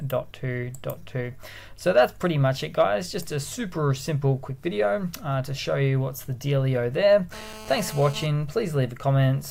10.2.2.2. So that's pretty much it, guys. Just a super simple, quick video uh, to show you what's the dealio there. Thanks for watching. Please leave a comment,